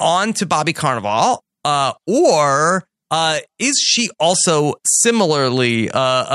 on to Bobby Cannavale, uh, or uh, is she also similarly